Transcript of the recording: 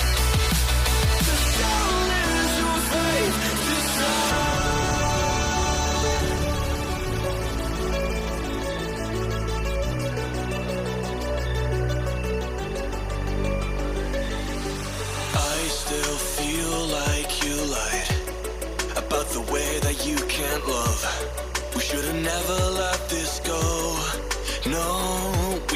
like you lied About the way that you can't love We should've never let this go